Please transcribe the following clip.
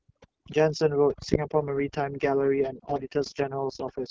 Jansen Road Singapore Maritime Gallery and Auditors General's Office